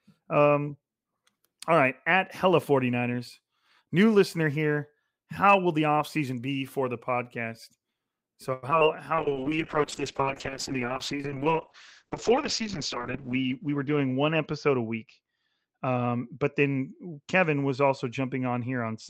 Um, all right, at Hella 49ers, new listener here. How will the off season be for the podcast? So how will, how will we approach this podcast in the off season? Well, before the season started, we we were doing one episode a week. Um, but then Kevin was also jumping on here on